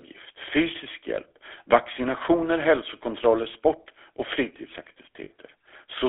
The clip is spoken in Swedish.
fysisk hjälp, vaccinationer, hälsokontroller, sport och fritidsaktiviteter.